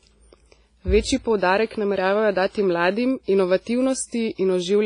Večji poudarek nameravajo dati mladim, inovativnosti in